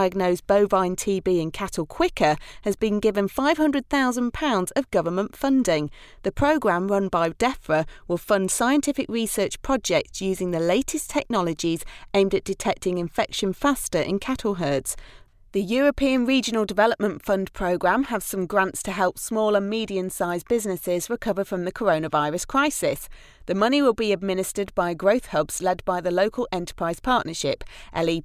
diagnose bovine TB in cattle quicker has been given £500,000 of government funding. The programme, run by DEFRA, will fund scientific research projects using the latest technologies aimed at detecting infection faster in cattle herds. The European Regional Development Fund programme has some grants to help small and medium sized businesses recover from the coronavirus crisis. The money will be administered by growth hubs led by the Local Enterprise Partnership, LEP,